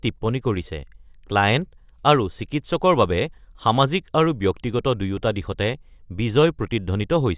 টিপ্পনী কৰিছে, "ক্লায়েণ্ট আৰু চিকিৎসকৰ বাবে সামাজিক আৰু ব্যক্তিগত দুয়োটা দিশতে বিজয় প্ৰতিধ্বনিত